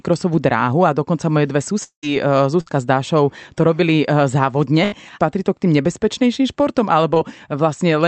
bikrosovú dráhu a dokonca moje dve susedy, e, Zuzka s Dášou, to robili e, závodne. Patrí to k tým nebezpečnejším športom, alebo vlastne len